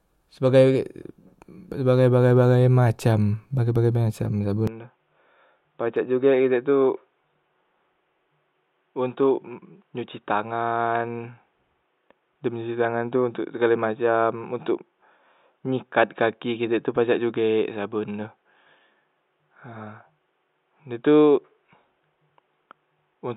sebagai sebagai bagai bagai macam bagai bagai macam sabon tu, pacak jugek kitek tu untok nyuci tangan dem nyuci tangan tu untok segalek macam untok nyikat kaki kite tu pacak jugek sabon tu, ha dah tu